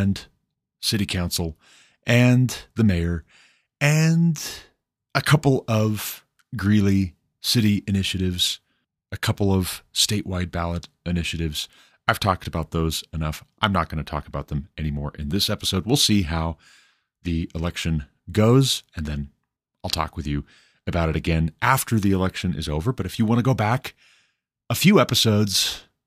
and city council and the mayor and a couple of Greeley city initiatives, a couple of statewide ballot initiatives. I've talked about those enough. I'm not going to talk about them anymore in this episode. We'll see how the election goes, and then I'll talk with you about it again after the election is over. But if you want to go back, a few episodes,